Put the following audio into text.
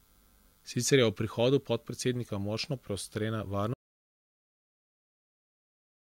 Sicer je ob prihodu podpredsednika močno poostrena varnost